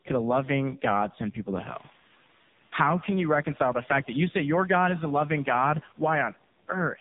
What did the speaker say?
could a loving God send people to hell? How can you reconcile the fact that you say your God is a loving God? Why on earth?